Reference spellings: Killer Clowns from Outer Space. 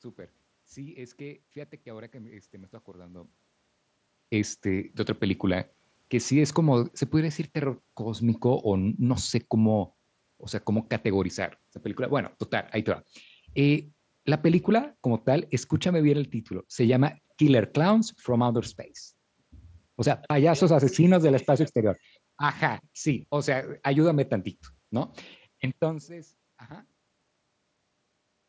súper, sí, es que fíjate que ahora que me, este, me estoy acordando, este, de otra película que sí es como, se podría decir terror cósmico o n- no sé cómo, o sea, cómo categorizar esa película. Bueno, total, ahí te va. Eh, la película como tal, escúchame bien el título, se llama Killer Clowns from Outer Space. O sea, payasos asesinos del espacio exterior. Ajá, sí, o sea, ayúdame tantito, ¿no? Entonces, ajá,